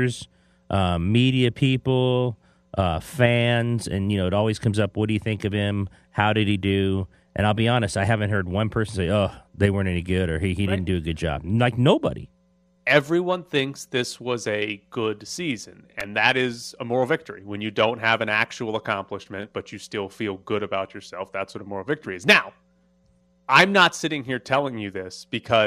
uh, media people, uh, fans, and you know, it always comes up. What do you think of him? How did he do? And I'll be honest, I haven't heard one person say, "Oh, they weren't any good or he, he right. didn't do a good job. Like nobody. Everyone thinks this was a good season, and that is a moral victory. When you don't have an actual accomplishment, but you still feel good about yourself, that's what a moral victory is. Now, I'm not sitting here telling you this because